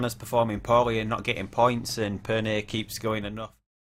performing poorly and not getting points and Pernay keeps going enough,